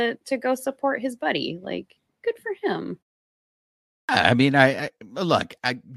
to go support his buddy. Like, good for him. Yeah, I mean, I, I look, I